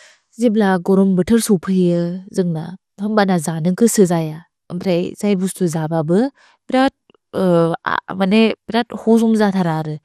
जिब्ल गुरुम् ब्ëत्र् सुप् हेअ, जुन्ग्न, थुम्ब न जनेन्ग् क्ëस्ë जय। अम्प्रए, जैबुस्तु जबब्ë, बिरत्, बने, बिरत् होसुम् ज थरर्ë।